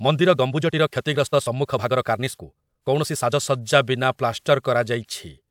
ମନ୍ଦିର ଗମ୍ବୁଜଟିର କ୍ଷତିଗ୍ରସ୍ତ ସମ୍ମୁଖଭାଗର କାର୍ଣ୍ଣିସ୍‌କୁ କୌଣସି ସାଜସଜ୍ଜା ବିନା ପ୍ଲାଷ୍ଟର କରାଯାଇଛି